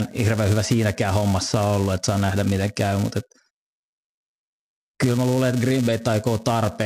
hirveän hyvä siinäkään hommassa ollut, että saa nähdä miten käy, mutta et, kyllä mä luulen, että Green Bay taikoo tarpeeksi